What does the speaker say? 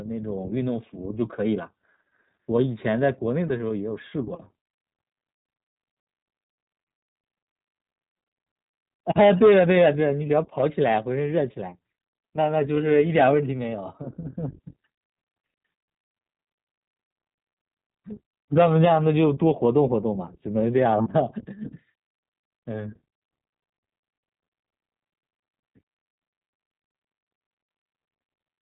那种运动服就可以了。我以前在国内的时候也有试过。啊，对的对的对的，你只要跑起来，浑身热起来，那那就是一点问题没有。咱们这样，那就多活动活动嘛，只能这样了。嗯，